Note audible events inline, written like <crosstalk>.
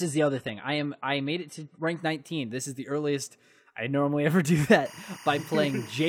is the other thing. I am I made it to rank 19. This is the earliest I normally <laughs> ever do that by playing <laughs> Jade